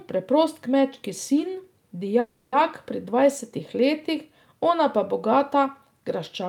preprost kmečki sin, dijak pri dvajsetih letih, ona pa bogata graščakova